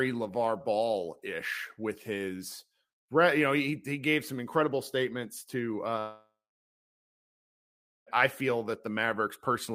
LeVar Ball ish with his Brett, you know, he, he gave some incredible statements to uh, I feel that the Mavericks personally